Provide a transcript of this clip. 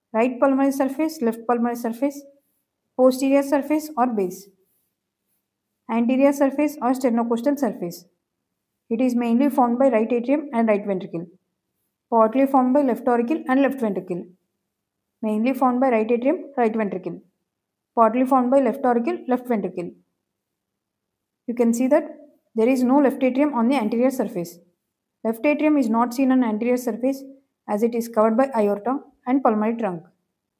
right pulmonary surface, left pulmonary surface, posterior surface or base, anterior surface or sternocostal surface. It is mainly formed by right atrium and right ventricle, partly formed by left auricle and left ventricle, mainly formed by right atrium, right ventricle partly formed by left auricle, left ventricle. You can see that there is no left atrium on the anterior surface. Left atrium is not seen on anterior surface as it is covered by aorta and pulmonary trunk.